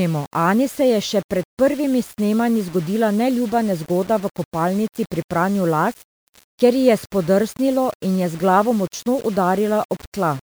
Ani se je še pred prvimi snemanji zgodila neljuba nezgoda v kopalnici pri pranju las, kjer ji je spodrsnilo in je z glavo močno udarila ob tla.